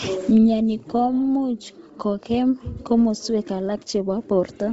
Mnyeni komuch kongem kimoswek alak chebo borto.